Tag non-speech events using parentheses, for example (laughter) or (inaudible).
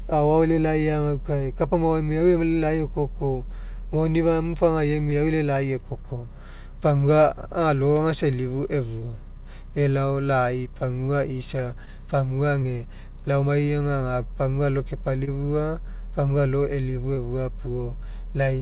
aoao e'elei lai eagaukae kapa maoai meau e'elei lai ekoko puo (unintelligible) fagaiai meau e'elei lai ekoko pagua alo isa elifu efua elao lai pagua alo kepalifua pagua alo elifu efua gapuo lai